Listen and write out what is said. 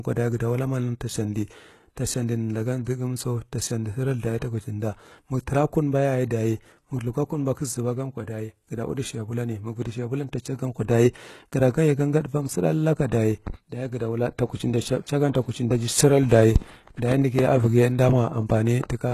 ko daye ga ta wula malgan ta shandi ta shan di nennegam dugun su ta shandi ta shandhi surul daye ta kuchinda, magu tra kuddboyaye daye maga luko kuddbo kagu zaba gan ko dtiy ga ta udi shabulani maga vachi shabula ta chanya ko daye gura ganye yang ya thūgthfayu suthālta ka daye chagan to kuchimdadi surul daye neghiye umda mo umfani tika